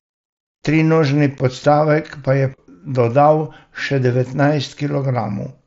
Trinožni podstavek pa je dodal še devetnajst kilogramov.